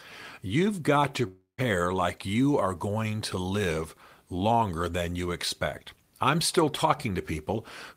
You've got to prepare like you are going to live longer than you expect. I'm still talking to people